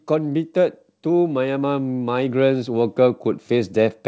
convicted two Myanmar migrants worker could face death